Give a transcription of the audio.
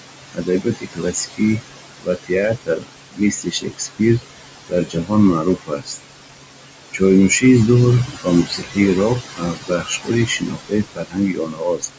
адабиёти классикӣ ва театр мисли Шекспир дар ҷаҳон маъруф аст. Чойнӯшии зӯҳр ва мусиқии рок аз бахшҳои шинохтаи фарҳанги онҳост.